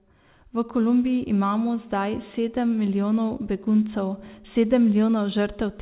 V Kolumbiji imamo zdaj sedem milijonov beguncev, sedem milijonov žrtev